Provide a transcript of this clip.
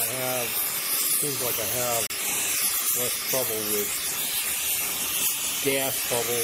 I have, seems like I have less trouble with gas bubbles